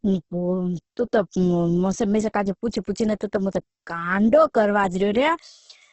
तू तो मैंसे काज़े पूछी पूछी न, तू तो मैंसे कांडो करवा जरूर है।